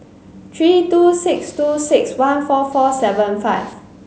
three two six two six one four four seven five